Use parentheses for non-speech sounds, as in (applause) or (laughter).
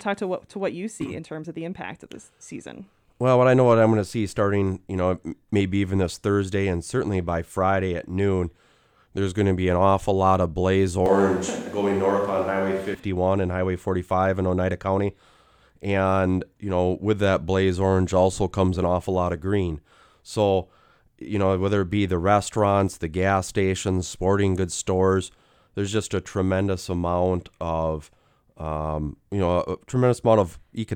of talk to what to what you see in terms of the impact of this season? Well, what I know what I'm going to see starting, you know, maybe even this Thursday and certainly by Friday at noon there's going to be an awful lot of blaze orange (laughs) going north on Highway 51 and Highway 45 in Oneida County. And, you know, with that blaze orange also comes an awful lot of green. So, you know, whether it be the restaurants, the gas stations, sporting goods stores, there's just a tremendous amount of, um, you know, a tremendous amount of